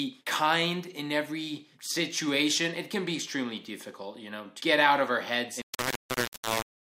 be kind in every situation, it can be extremely difficult, you know, to get out of our heads and try to put ourselves